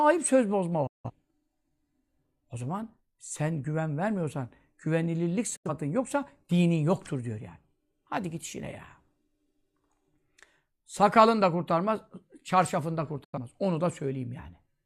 söz bozma O zaman sen güven vermiyorsan, güvenilirlik sıfatın yoksa dinin yoktur diyor yani. Hadi git işine ya. Sakalın da kurtarmaz, çarşafın da kurtarmaz. Onu da söyleyeyim yani.